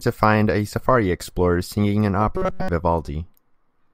to find a safari explorer singing an opera by Vivaldi.